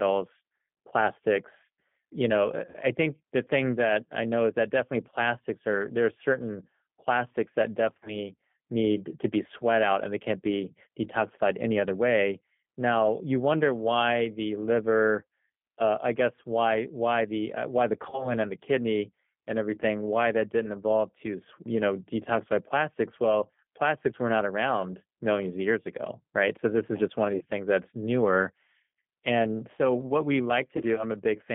metals, plastics. You know, uh, I think the thing that I know is that definitely plastics are there are certain plastics that definitely need to be sweat out and they can't be detoxified any other way. Now you wonder why the liver, uh, I guess why why the uh, why the colon and the kidney and everything why that didn't evolve to you know detoxify plastics. Well, plastics were not around millions of years ago, right? So this is just one of these things that's newer. And so what we like to do, I'm a big fan